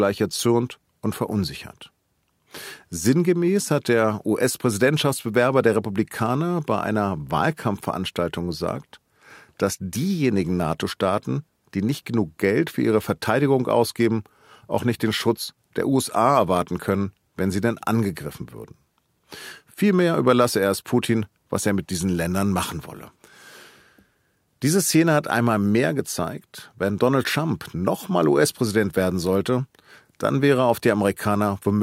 erzürnt und verunsichert. Sinngemäß hat der US-Präsidentschaftsbewerber der Republikaner bei einer Wahlkampfveranstaltung gesagt, dass diejenigen NATO-Staaten, die nicht genug Geld für ihre Verteidigung ausgeben, auch nicht den Schutz der USA erwarten können, wenn sie denn angegriffen würden. Vielmehr überlasse er es Putin, was er mit diesen Ländern machen wolle. Diese Szene hat einmal mehr gezeigt, wenn Donald Trump nochmal US-Präsident werden sollte, dann wäre auf die Amerikaner